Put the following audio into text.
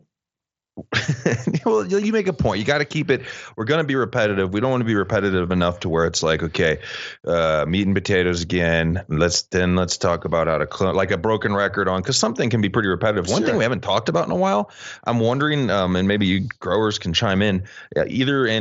well, you make a point. You got to keep it. We're going to be repetitive. We don't want to be repetitive enough to where it's like, okay, uh, meat and potatoes again. Let's then let's talk about how to cl- like a broken record on because something can be pretty repetitive. One thing we haven't talked about in a while. I'm wondering, um, and maybe you growers can chime in, uh, either in